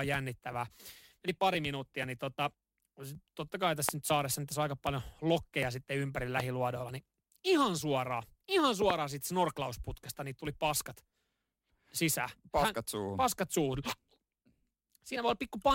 on jännittävää. Eli pari minuuttia, niin tota, totta kai tässä nyt saaressa nyt tässä aika paljon lokkeja sitten ympäri lähiluodoilla, niin ihan suoraan, ihan suoraan sitten snorklausputkesta, niin tuli paskat sisään. Paskat suuhun. Paskat suuhun. Siinä voi olla pikku